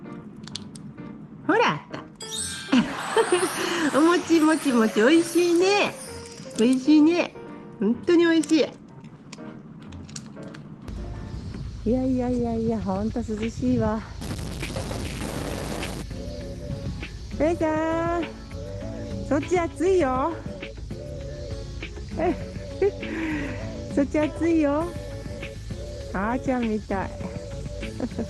ほらあった おもちもちもち美味しいね美味しいね本当に美味しいいやいやいやいやほんと涼しいわレイちゃんそっち暑いよ そっち暑いよあーちゃんみたい